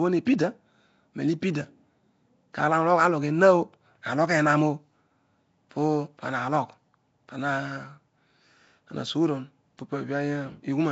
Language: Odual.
obho nepida neio ipida kaalo ana ulogh. ana ulogh ena oh alogh enam oh, popa na loyh pa nan pana sughu rou baap obho ighuman